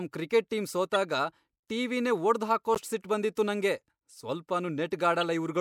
Cricket team ಸೋತಾಗ ಟಿ.ವಿ.ನೇ ಒಡ್ದ್ ಹಾಕೋಷ್ಟ್ ಸಿಟ್ಟ್ ಬಂದಿತ್ತು ನಂಗೆ, ಸ್ವಲ್ಪನೂ ನೆಟ್ಗ್ ಆಡಲ್ಲ ಇವ್ರ್ಗಳು.